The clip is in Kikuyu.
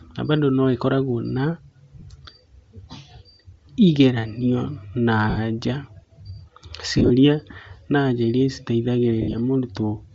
na bandũ no ĩkoragwo na igeranio na anja ciũria na anja iria citeithagĩrĩria mũrutwo